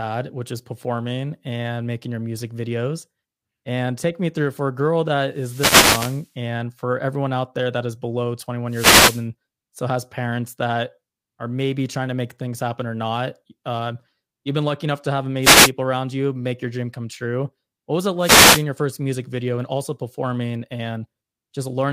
had, which is performing and making your music videos. And take me through for a girl that is this young and for everyone out there that is below 21 years old and so has parents that are maybe trying to make things happen or not. Uh, you've been lucky enough to have amazing people around you make your dream come true. What was it like creating your first music video and also performing and just learning